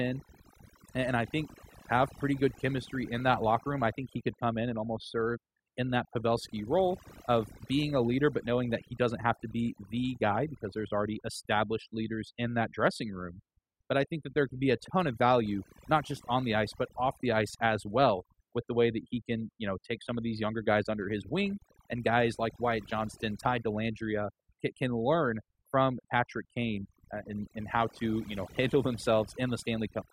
in and I think have pretty good chemistry in that locker room. I think he could come in and almost serve in that Pavelski role of being a leader, but knowing that he doesn't have to be the guy because there's already established leaders in that dressing room. But I think that there could be a ton of value, not just on the ice, but off the ice as well, with the way that he can, you know, take some of these younger guys under his wing and guys like Wyatt Johnston, Ty Dellandrea can, can learn from Patrick Kane and uh, and how to you know handle themselves in the Stanley Cup